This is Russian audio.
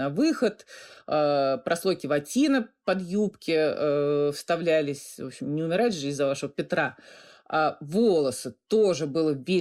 на выход, а, прослойки ватина под юбки э, вставлялись, в общем, не умирать же из-за вашего Петра. А волосы тоже было велено